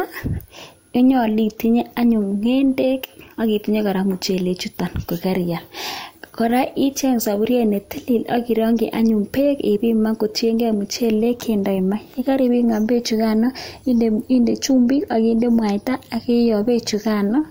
konyolu itinye anyun ngendek akitinye kora muchelek chouton kokarial, kora icheng sapuriet ne tilil ak irongchi anyun beek akipimane kotiengei muchelek che ndoi maa, ye karipiman beechukan, indoi chumbik akinde mwaita iyoo beechukan